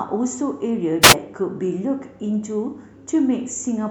also area that could be look into to make Singapore